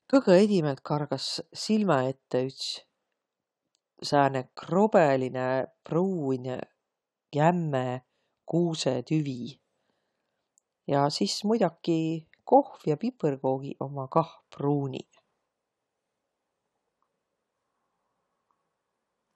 Kõgõ inne kargas silmä ette üts sääne krobõlinõ, pruun, jämme kuusõtüvi. Ja sis muidoki kohv ja pipõrkoogiq ommaq kah pruuniq.